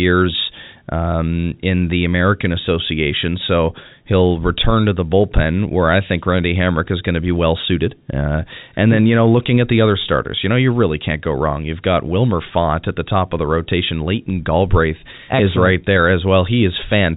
years um, in the American Association. So he'll return to the bullpen, where I think Randy Hamrick is going to be well suited. Uh, and then you know, looking at the other starters, you know, you really can't go wrong. You've got Wilmer Font at the top of the rotation. Leighton Galbraith Excellent. is right there as well. He is